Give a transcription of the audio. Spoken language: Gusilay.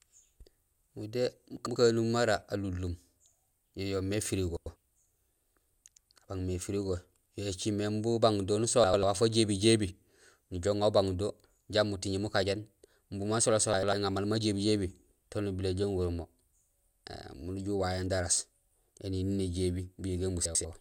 Udé mukanum mara alunlum yo yoomé éfirgo waamé éfirgo yo écimé imbi ubang do nu sola waaf wa jébi jébi, nujoow uŋa ubang do jambi muting mukajéén imbi may nulola sola, éŋa maal ma jébijébi, to nubilé éjoow uŋorul mo éém miin uju uwayéén daraas énini néjébi, buyégéhi busého.